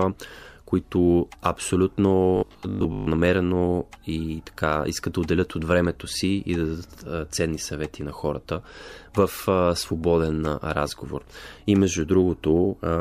които абсолютно добронамерено и така искат да отделят от времето си и да дадат ценни съвети на хората в свободен разговор. И между другото,